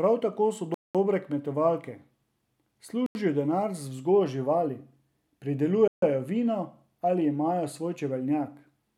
Prav tako so dobre kmetovalke, služijo denar z vzgojo živali, pridelujejo vino ali imajo svoj čebelnjak.